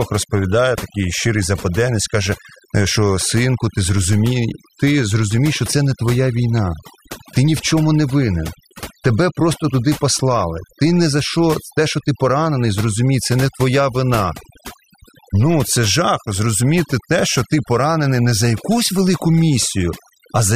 розповідає такий щирий западенець, каже, що синку, ти зрозумій, ти зрозумій, що це не твоя війна, ти ні в чому не винен. Тебе просто туди послали. Ти не за що те, що ти поранений, зрозумій, це не твоя вина. Ну, це жах зрозуміти те, що ти поранений не за якусь велику місію, а за